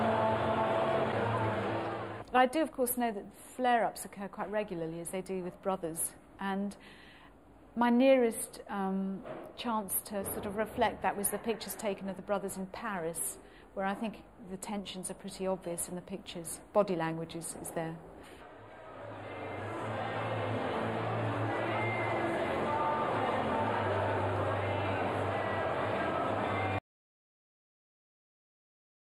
But I do, of course, know that flare ups occur quite regularly, as they do with brothers. And my nearest um, chance to sort of reflect that was the pictures taken of the brothers in Paris, where I think the tensions are pretty obvious in the pictures. Body language is, is there.